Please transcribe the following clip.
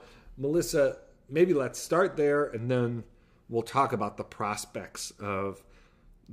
Melissa, maybe let's start there and then we'll talk about the prospects of